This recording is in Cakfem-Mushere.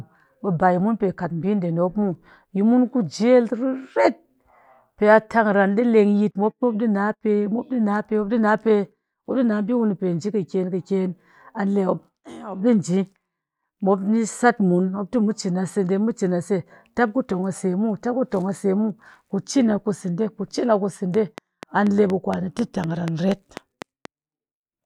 ɓe bayi mun kat ɓiiɗe muw, yi mun ku njel rirtet pe a tangran ɗii leng yit mop ɓe mop ɗii nape, mop ɗinape, mop ɗinaɓii kuni pe kɨkyen kɨkyen anile mop ɗii nji, mop njisat mun mop tɨ mu cin ase mu cin ase, tap ku tong ase muw tap ku tong ase muw ku cin a kuseɗe ku cin aseɗe anile ɓe kwan a tɨ tangran ret